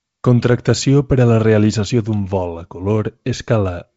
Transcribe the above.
Contractació per a la realització d'un vol a color escala